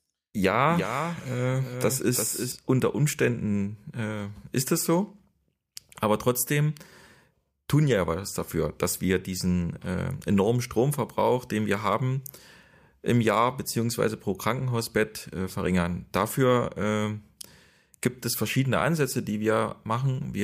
Ja, äh, das ist unter Umständen äh, ist es so. Aber trotzdem tun ja was dafür, dass wir diesen äh, enormen Stromverbrauch, den wir haben, im Jahr beziehungsweise pro Krankenhausbett äh, verringern. Dafür äh, gibt es verschiedene Ansätze, die wir machen.